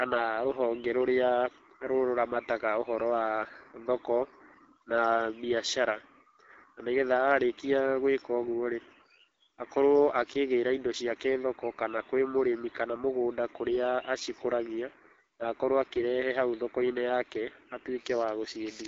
kana rũhonge rũrĩa rũramataga ũhoro wa thoko na biacara na nĩgetha arĩkia gwĩka ũguo rĩ, akorũo akĩgĩra indo ciake thoko kana kwĩ mũrĩmi, kana mũgũnda kũrĩa akũragia na akorũo akĩrehe hau thoko-inĩ yake akorũo wa gũciendia.